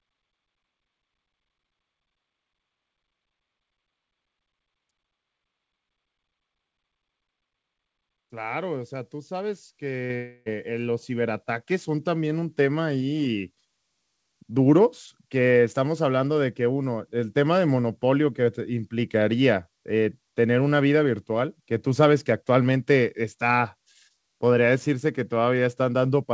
Claro, o sea, tú sabes que eh, los ciberataques son también un tema ahí duros, que estamos hablando de que uno, el tema de monopolio que te- implicaría eh, tener una vida virtual, que tú sabes que actualmente está, podría decirse que todavía están dando